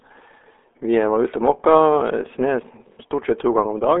Vi var ute og måka snø stort sett to ganger om dagen.